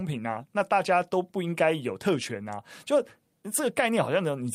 平啊，那大家都不应该有特权啊，就。这个概念好像呢，你知